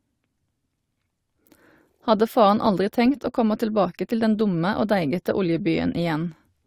Hadde faen aldri tenkt å komma tilbake til den dumme og deigete oljebyen igjen.